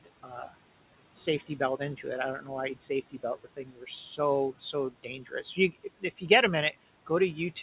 uh, safety belt into it. I don't know why you'd safety belt. The things were so so dangerous. If you if you get a minute, go to YouTube,